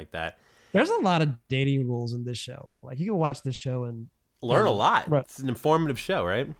like that. There's a lot of dating rules in this show. Like you can watch this show and learn a lot. Right. It's an informative show, right?